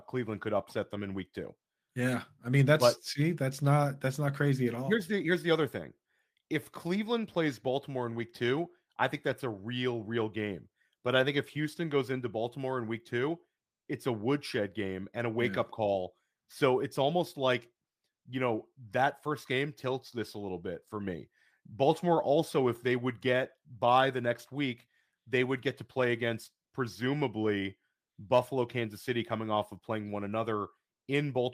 Cleveland could upset them in week two. Yeah, I mean that's but, see that's not that's not crazy at all. Here's the here's the other thing. If Cleveland plays Baltimore in week two, I think that's a real, real game. But I think if Houston goes into Baltimore in week two, it's a woodshed game and a wake mm. up yeah. call. So it's almost like, you know, that first game tilts this a little bit for me. Baltimore also, if they would get by the next week, they would get to play against presumably Buffalo, Kansas City, coming off of playing one another in